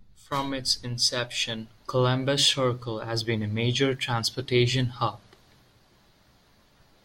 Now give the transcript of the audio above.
From its inception, Columbus Circle has been a major transportation hub.